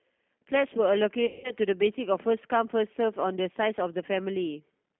flats were allocated to the basis of first come first serve on the size of the family